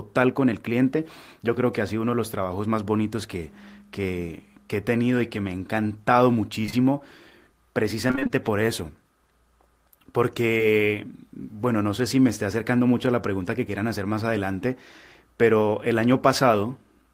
total con el cliente. Yo creo que ha sido uno de los trabajos más bonitos que que he tenido y que me ha encantado muchísimo precisamente por eso. Porque, bueno, no sé si me esté acercando mucho a la pregunta que quieran hacer más adelante, pero el año pasado